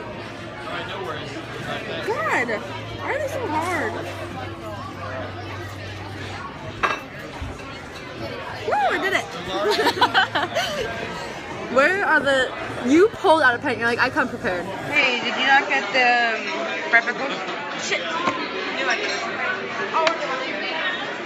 God. Why are they so hard? Woo, I did it. Where are the... You pulled out a pen. You're like, I come prepared. Hey, did you not get the um, breakfast? Shit. Oh,